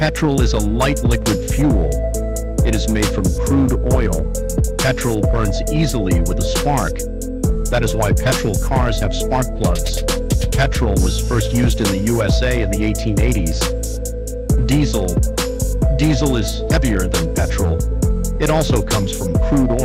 Petrol is a light liquid fuel. It is made from crude oil. Petrol burns easily with a spark. That is why petrol cars have spark plugs. Petrol was first used in the USA in the 1880s. Diesel, Diesel is heavier than petrol. It also comes from crude